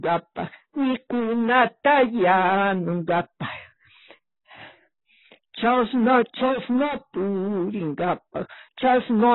mikunata yanungapak chashan, chashna puringapak, chasna,